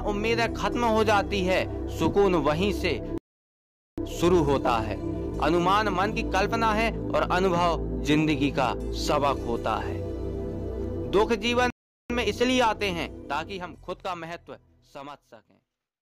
उम्मीदें खत्म हो जाती है सुकून वहीं से शुरू होता है अनुमान मन की कल्पना है और अनुभव जिंदगी का सबक होता है दुख जीवन में इसलिए आते हैं ताकि हम खुद का महत्व समझ सकें